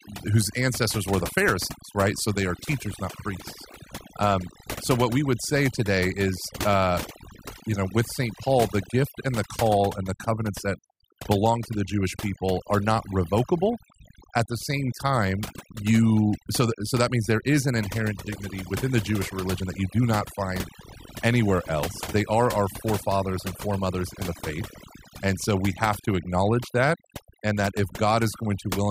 whose ancestors were the Pharisees, right? So they are teachers, not priests. Um, so what we would say today is uh you know with st paul the gift and the call and the covenants that belong to the jewish people are not revocable at the same time you so th- so that means there is an inherent dignity within the jewish religion that you do not find anywhere else they are our forefathers and foremothers in the faith and so we have to acknowledge that and that if god is going to willing